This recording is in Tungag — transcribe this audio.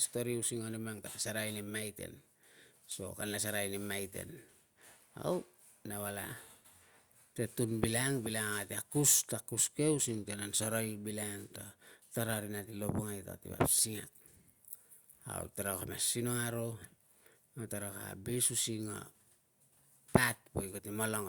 story using a nem ang kate asereai ni maiten so kanla asereai ni maiten. Au, nau ala tun bilangang, ate akus ta akus ke using ti kanan sarai bilangang ta tara ri nat i lovongai tarate vap singak, au taraka mas sinong aro na taraka abis using a path we kate malangas,